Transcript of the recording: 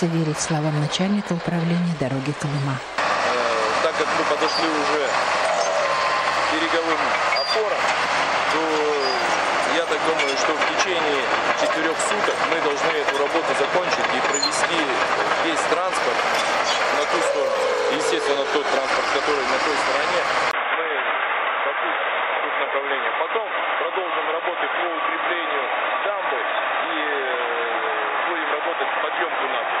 верить словам начальника управления дороги Колыма. Э, так как мы подошли уже к береговым опорам, то я так думаю, что в течение четырех суток мы должны направление. Потом продолжим работы по укреплению дамбы и э, будем работать подъем Дунаса.